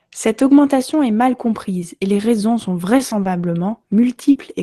Cette augmentation est mal comprise et les raisons sont vraisemblablement multiples et